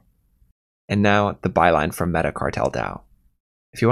And now the byline from MetaCartel DAO. If you want to